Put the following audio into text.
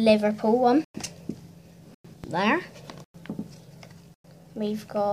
Liverpool one. There. We've